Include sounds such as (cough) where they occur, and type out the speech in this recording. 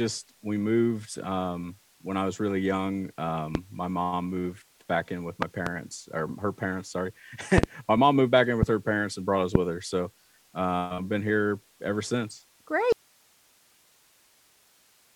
just we moved um, when I was really young. Um, my mom moved back in with my parents or her parents. Sorry, (laughs) my mom moved back in with her parents and brought us with her. So I've uh, been here ever since. Great. Ohio.